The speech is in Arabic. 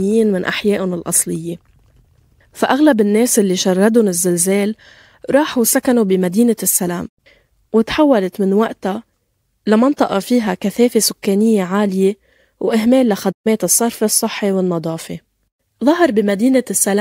من أحيائهم الأصلية فأغلب الناس اللي شردهم الزلزال راحوا سكنوا بمدينة السلام وتحولت من وقتها لمنطقة فيها كثافة سكانية عالية وإهمال لخدمات الصرف الصحي والنظافة ظهر بمدينة السلام